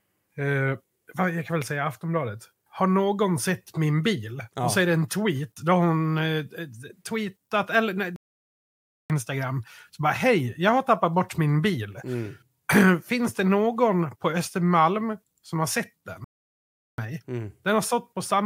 Eh, jag kan väl säga Aftonbladet. Har någon sett min bil? Ja. Och så är det en tweet. Då har hon eh, eh tweetat, eller nej, det, Instagram. Så bara, hej, jag har tappat bort min bil. Mm. Finns det någon på Östermalm som har sett den? mig. Mm. Den har stått på samma